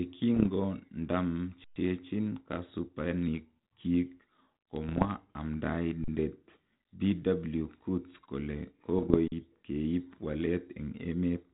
kongndamchechin kosupanik kyik komwa amdaindet bw kurtz kole kokoit keib walet en emet